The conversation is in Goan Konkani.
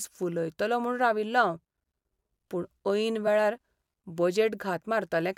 फुलयतलों म्हूण राविल्लों हांव. पूण ऐन वेळार बजेट घात मारतलें